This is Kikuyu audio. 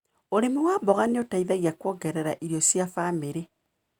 ũrĩmi wa mboga nĩũĩteithagia kũongerera iro cia famĩrĩ.